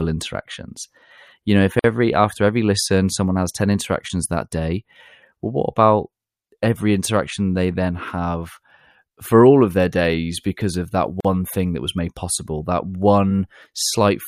interactions. You know, if every after every listen someone has 10 interactions that day, well, what about every interaction they then have for all of their days because of that one thing that was made possible, that one slight